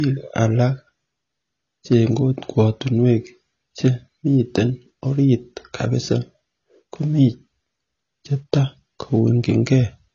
alak che en kokwatunwek che miten orit kapisa komi che tako ung'chingei